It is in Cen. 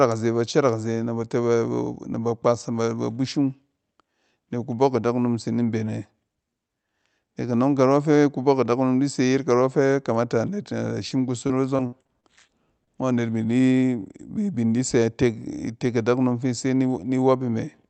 aze, ba carak aze nɛ ba tɛ ba-ba na ba kpas naba bushung nek kubɔk adakunom se ni mbene. Nek anɔg, karɔ fɛ kubɔk adakumom di se yet karɔ fɛ kamata net shim kusonong azɔg, nɔng anet bin di-bin di sɛ itek adakunom fi ise niwɔpe me